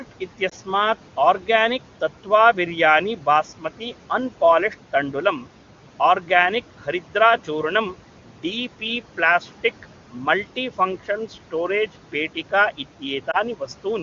इत्यस्मात् आर्गानिक् तत्वा बिर्यानि बास्मती अन्पोलिश्ड् तण्डुलम्, आर्गानिक् हरिद्राचूर्णम् D P plastic multifunction storage पेटिका इत्येतानि वस्तूनि